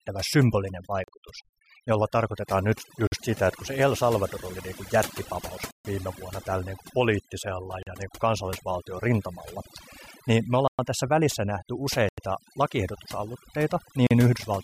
symbolinen vaikutus, jolla tarkoitetaan nyt just sitä, että kun se El Salvador oli niin kuin jättipamaus viime vuonna tällä niin kuin poliittisella ja niin kuin kansallisvaltion rintamalla, niin me ollaan tässä välissä nähty useita lakiehdotusallutteita niin Yhdysvaltojen